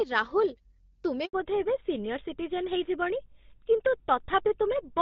ରାହୁଲ, ତୁମେ ବୋଧେ ଏବେ ସିନିୟର୍ ସିଟିଜେନ୍ ହେଇଯିବଣି, କିନ୍ତୁ ତଥାପି ତୁମେ